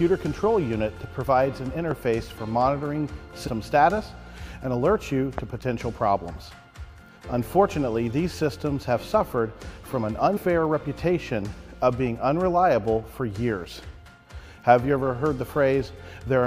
control unit that provides an interface for monitoring system status and alerts you to potential problems. Unfortunately, these systems have suffered from an unfair reputation of being unreliable for years. Have you ever heard the phrase, there